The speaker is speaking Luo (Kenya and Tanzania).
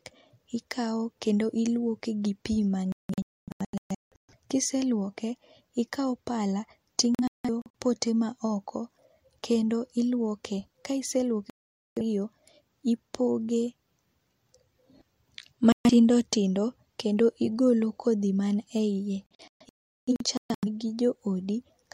to ikawo iluoko gi pi aler ,kiseluoke to ikawo pala to ingado go pote ma oko. kendo iluoke ka iseluoke ariyo to ioge matindotindo kendo igolo kodhi ma ni e iye inyalo chame gi jo odi